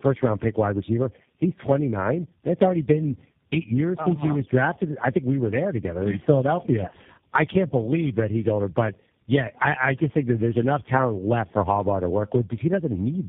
first round pick wide receiver. He's twenty nine. That's already been eight years uh-huh. since he uh-huh. was drafted. I think we were there together in Philadelphia. yep. I can't believe that he's older, but yeah, I, I, just think that there's enough talent left for Harbaugh to work with because he doesn't need